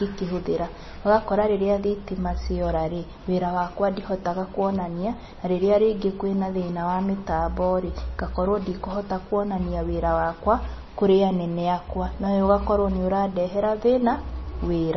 ngĩkĩhũthĩra, ũgakora rĩrĩa thitima ciora-rĩ, wĩra wakwa ndihotaga kuonania, na rĩrĩa rĩngĩ kwĩna thĩna wa mĩtambo, ngakorwo ndikũhota kuonania wĩra wakwa, kũrĩ anene akwa. Na ũũ ũgakorwo nĩ ũrandehera thĩna